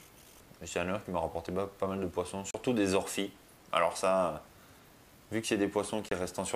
C'est un leurre qui m'a rapporté bah, pas, mal de poissons, surtout des orphis. Alors ça, vu que c'est des poissons qui restent en